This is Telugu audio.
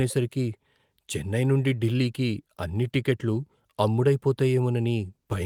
సరికి చెన్నై నుండి ఢిల్లీకి అన్నీ టిక్కెట్లు అమ్ముడైపోతాయేమోనని